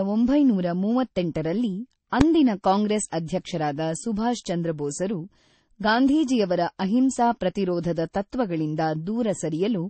೧೯೩೮ರಲ್ಲಿ ಅಂದಿನ ಕಾಂಗ್ರೆಸ್ ಅಧ್ಯಕ್ಷರಾದ ಸುಭಾಷ್ ಚಂದ್ರ ಬೋಸರು ಗಾಂಧೀಜಿಯವರ ಅಹಿಂಸಾ ಪ್ರತಿರೋಧದ ತತ್ವಗಳಿಂದ ದೂರ ಸರಿಯಲು